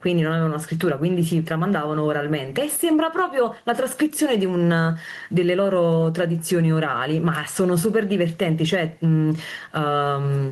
quindi non avevano una scrittura, quindi si tramandavano oralmente e sembra proprio la trascrizione di un- delle loro tradizioni orali, ma sono super divertenti, cioè mh, ehm,